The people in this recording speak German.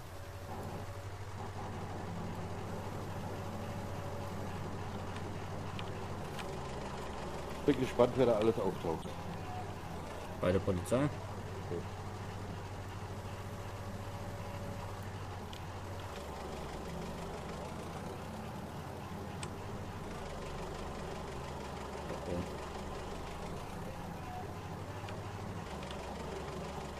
bin gespannt, wer da alles auftaucht. Bei der Polizei? Okay.